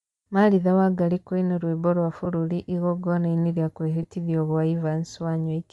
Martha Wangari kũina rwĩmbo rwa bũrũri igongona-inĩ rĩa kwĩhĩtithio gwa Evans Wanyoike